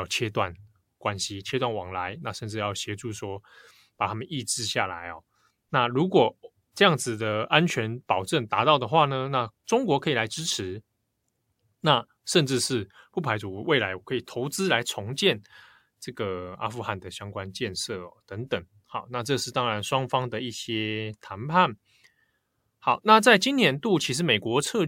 切断关系，切断往来，那甚至要协助说把他们抑制下来哦。那如果这样子的安全保证达到的话呢，那中国可以来支持，那甚至是不排除未来我可以投资来重建这个阿富汗的相关建设哦等等。好，那这是当然双方的一些谈判。好，那在今年度，其实美国撤